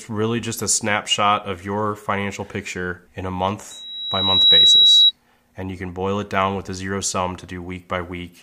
really just a snapshot of your financial picture in a month by month basis. And you can boil it down with a zero sum to do week by week